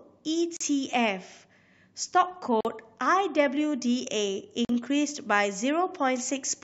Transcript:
E T F stock code I W D A increased by zero point six